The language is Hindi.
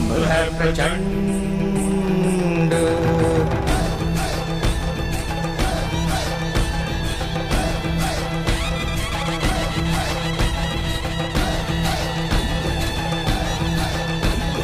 है प्रचंड